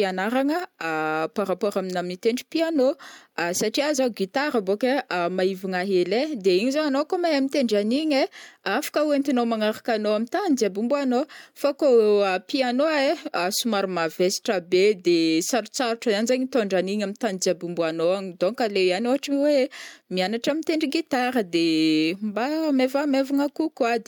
ianaragna, par rapport amina mitendry piano, satria zao gitara zao boka ai maîvagna hely ai de igny zô anô kô mahay mitendry anigny ai afaka oentinô magnaraka anô ami tany jiaby ombanô, fa kô piano ai, somary mavesatra be de sarotsarôhatra ihany zegny mitôndra anigny ami tany jiaby ombanô agny donc a le ihany ôhatra oe mianatra mitendry gitara de mba maivamaivagna kokoa